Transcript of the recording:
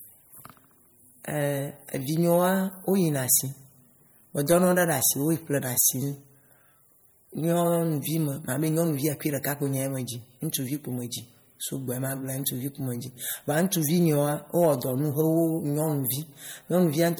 Evinyewoa wo yi na asi, medɔnawo ɖaɖa asi wo yi ƒlena asi num. Nyɔnuvi me mabe nyɔnuvia kui ɖeka kpo nyea medzi. Ŋtsuvi boŋ medzi sugbɔ ye magblɔ ŋtsuvi kpo medzi, vɔa ŋtsuvi nye woa, wo wɔdɔnam xewu nyɔnuvi. Nyɔnuvia ŋtɔ